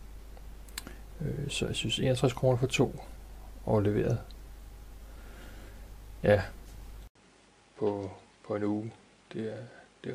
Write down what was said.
Øh, så jeg synes 61 kroner for to og leveret. Ja, på, på en uge. Det er, det